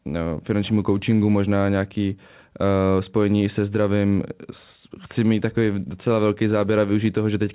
eh, finančnímu coachingu, možná nějaký uh, spojení se zdravím. Chci mít takový docela velký záběr a využít toho, že teďka